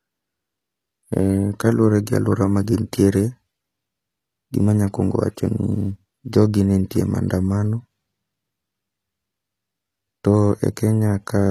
Kaluwore gi alwora ma ginntiere, gima nyakwongo wacho en ni jogi ne ntie e maandamano. To e Kenya ka